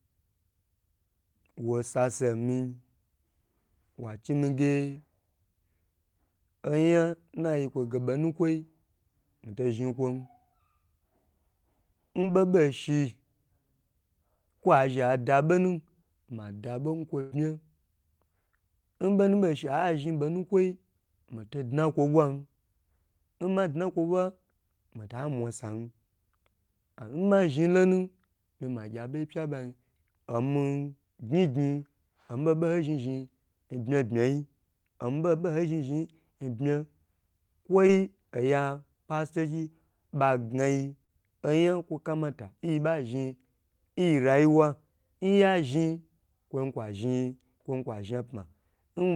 wo sasa mi wa chimi ge oyan nayi kwo ge bo nukwoyi mito zhni kwon nbobo shi kwa zhni adabonu madabo nkwo bma nbonu bo shi aye azhn bo nukwoi mito dna kwo bwan nmadna kwo bwa mita mwa san nma zhn lonu mima gya boyi banu omi gyn gyn oma bobo yi zhni zhni n bma bma yi omi boboi zhn zhn n bmi kwoi oya pastochi ba gna yi oyan kwo kamata nyi ba zhn n yi rayiwa nya zhn kwon kwa zhn yi kwon kwa zha pma